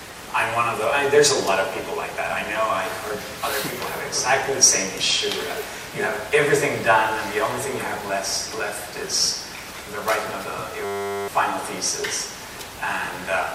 I'm one of the, I, there's a lot of people like that. I know I've heard other people have exactly the same issue. You have everything done and the only thing you have less left is the writing of the, your final thesis. And uh,